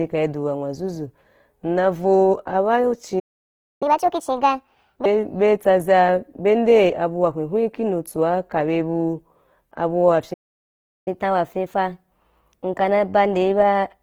ni ka ri du wa nwah zuzu nna vo a ba chi bacho ki chn ga be be tsaza be nde abu wa hwen hwen ki nutsu ka be buu abu wa fyen tan wa fyan afa nka na bande baa